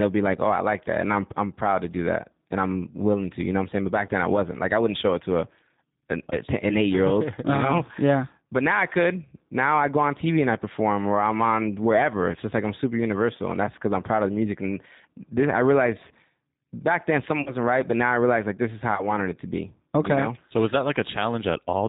they'll be like, "Oh, I like that." And I'm I'm proud to do that. And I'm willing to, you know what I'm saying? But back then I wasn't. Like I wouldn't show it to a an, 8-year-old, you know? Uh-huh. yeah. But now I could. Now I go on TV and I perform or I'm on wherever. It's just like I'm super universal and that's cuz I'm proud of the music and this I realized back then something wasn't right, but now I realize like this is how wanted it to be. Okay. You know? So was that like a challenge at all